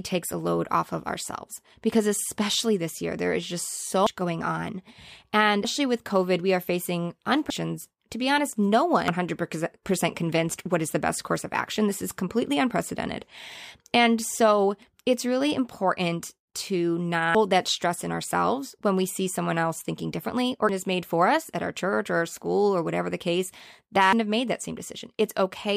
takes a load off of ourselves because especially this year, there is just so much going on. And especially with COVID, we are facing unprecedented situations. To be honest, no one 100% convinced what is the best course of action. This is completely unprecedented. And so it's really important to not hold that stress in ourselves when we see someone else thinking differently, or is made for us at our church or our school or whatever the case, that wouldn't have made that same decision. It's okay